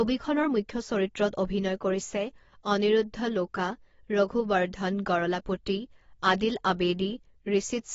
ছবিখনৰ মুখ্য চৰিত্ৰত অভিনয় কৰিছে অনিৰুদ্ধ লোকা, ৰঘুবৰ্ধন গৰলাপতি, আদিল আবেদী, ঋষিত